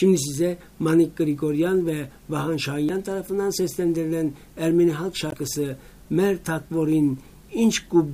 Şimdi size Manik Grigoryan ve Vahan Şahinyan tarafından seslendirilen Ermeni halk şarkısı Mer Takvorin İnç